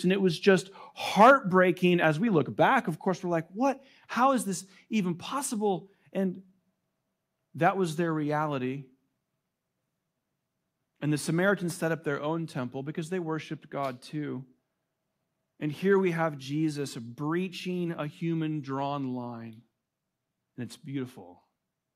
and it was just heartbreaking as we look back. Of course, we're like, "What? How is this even possible?" And that was their reality. And the Samaritans set up their own temple because they worshiped God too. And here we have Jesus breaching a human drawn line. And it's beautiful